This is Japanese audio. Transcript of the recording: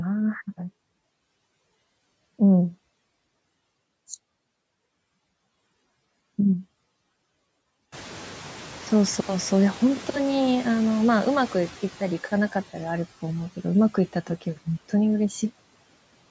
な。うん。うんそうそうそう。いや、本当に、あの、まあ、うまくいったりいかなかったりあると思うけど、うまくいった時は本当に嬉しい